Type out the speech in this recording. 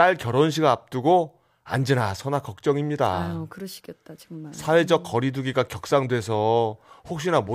딸 결혼식 앞두고 안지나 서나 걱정입니다. 아유, 그러시겠다, 정말. 사회적 음. 거리두기가 격상돼서 혹시나